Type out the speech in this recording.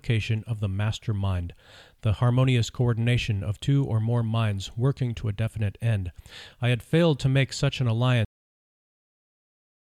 application of the master mind, the harmonious coordination of two or more minds working to a definite end, I had failed to make such an alliance